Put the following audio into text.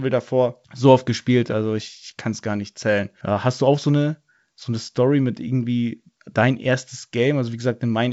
Level davor so oft gespielt, also ich, ich kann es gar nicht zählen. hast du auch so eine, so eine Story mit irgendwie dein erstes Game? Also wie gesagt, mein